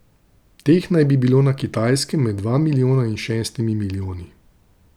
Teh naj bi bilo na Kitajskem med dva milijona in šestimi milijoni.